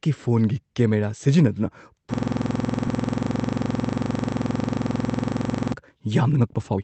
ꯐꯣꯟꯒꯤ ꯀꯦꯃꯦꯔꯥ ꯁꯤꯖꯤꯟꯅꯗꯨꯅ ꯌꯥꯝꯅ ꯉꯛꯄ ꯐꯥꯎꯋꯤ ꯫